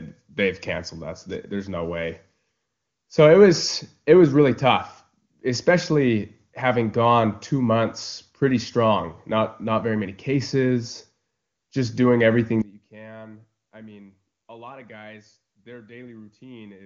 they've canceled us. There's no way." So it was it was really tough especially having gone two months pretty strong, not not very many cases, just doing everything that you can. I mean, a lot of guys, their daily routine